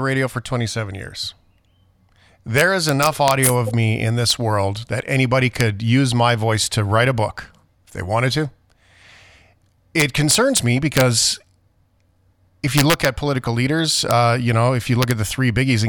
radio for 27 years. There is enough audio of me in this world that anybody could use my voice to write a book if they wanted to it concerns me because if you look at political leaders, uh, you know, if you look at the three biggies in